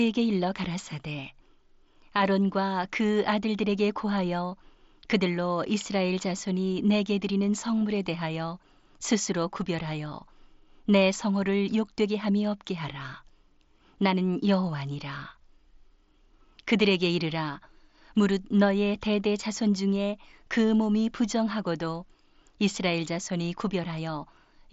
일러 가라사대 아론과 그 아들들에게 고하여 그들로 이스라엘 자손이 내게 드리는 성물에 대하여 스스로 구별하여 내 성호를 욕되게 함이 없게 하라 나는 여호와니라 그들에게 이르라 무릇 너의 대대 자손 중에 그 몸이 부정하고도 이스라엘 자손이 구별하여